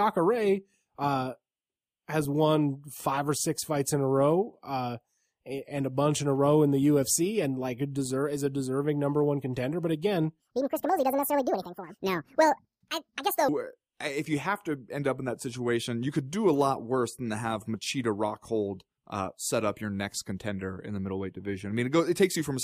Jacare, uh, has won five or six fights in a row, uh, and a bunch in a row in the UFC and like a deserve is a deserving number one contender. But again, beating Chris Camozzi doesn't necessarily do anything for him. No. Well, I, I guess though, if you have to end up in that situation, you could do a lot worse than to have Machida Rockhold uh, set up your next contender in the middleweight division. I mean, it, go, it takes you from a